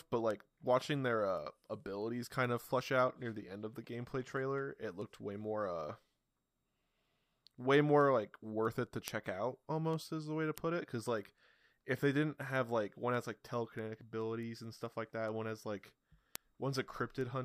but like watching their uh, abilities kind of flush out near the end of the gameplay trailer, it looked way more uh way more like worth it to check out almost is the way to put it because like if they didn't have like one has like telekinetic abilities and stuff like that one has like one's a cryptid